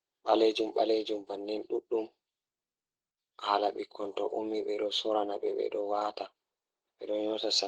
miɗo njiddaade nder temperature ngal ɗum waawataa kadi ngam waɗtude pants ɗee. Njidi pants ngal e bismila sabu nguurndam. Walla jokkondir iron ngal e sabu so